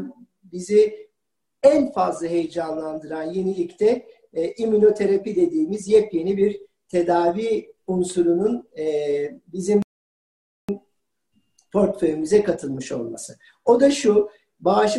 bizi en fazla heyecanlandıran yenilikte e, immünoterapi dediğimiz yepyeni bir tedavi unsurunun e, bizim portföyümüze katılmış olması. O da şu, bağışıklık